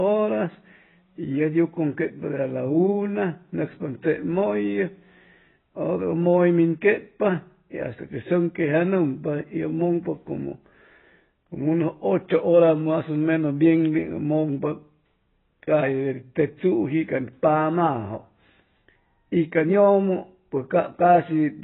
ura y u yucunquetpa de ala una nucspan tsemullu a u muwe minquetpa asta que quejanumpa y u mungpa como unos ocho ora mas o menos bien bien u mungpa caji de te tsuji ca pamaju y can yumu pues cab casi